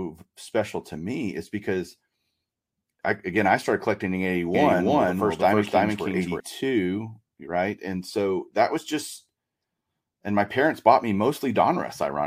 special to me is because I, again, I started collecting in 81. Well, the first Diamond Kings were 82, right? And so that was just, and my parents bought me mostly Donruss, ironically.